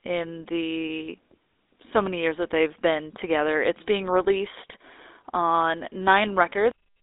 in the so many years that they've been together. It's being released on Nine Records.